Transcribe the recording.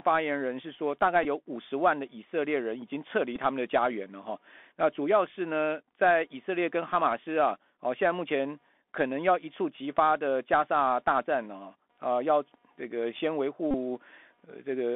发言人是说，大概有五十万的以色列人已经撤离他们的家园了。哈，那主要是呢，在以色列跟哈马斯啊，哦，现在目前可能要一触即发的加沙大战啊，啊，要这个先维护，呃，这个。